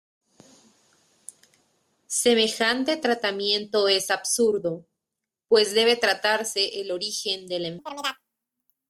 Semejante tratamiento es absurdo pues debe tratarse el origen de la enfermedad.